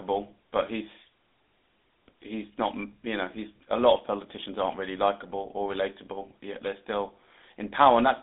likable, but he's he's not. You know, he's a lot of politicians aren't really likable or relatable. Yet they're still in power, and that's